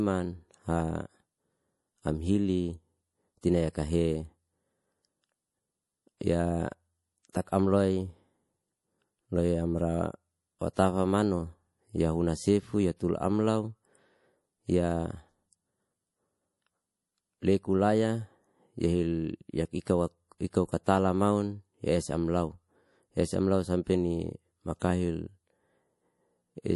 meman, am hili dina yekahe, ya tak'am loi loi amra watafa manu, ya una sefu, ya tul amlaw, ya leku laya, yakika watala maun, esa amlaw esa amlaw sampini makahil